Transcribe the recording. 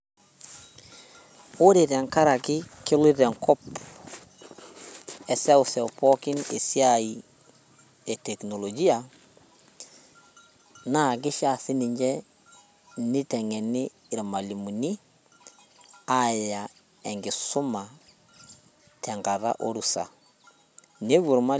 Ore tenkarake keloito enkop eseuseu pookin esiai e teknolojia naa kishia sininche niteng'eni irmalimuni aaya enkisuma tenkata orusa nepuo